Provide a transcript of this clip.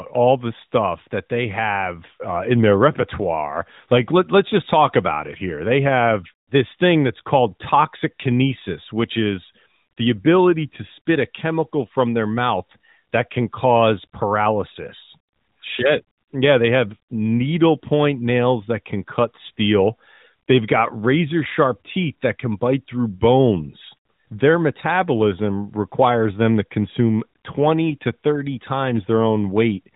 all the stuff that they have uh, in their repertoire, like let, let's just talk about it here. They have this thing that's called toxic kinesis, which is the ability to spit a chemical from their mouth that can cause paralysis. Shit. Yeah, they have needlepoint nails that can cut steel. They've got razor sharp teeth that can bite through bones their metabolism requires them to consume 20 to 30 times their own weight